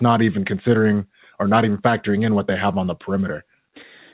not even considering or not even factoring in what they have on the perimeter.